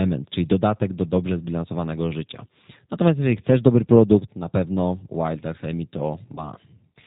czyli dodatek do dobrze zbilansowanego życia. Natomiast jeżeli chcesz dobry produkt, na pewno Wild Alchemy to ma.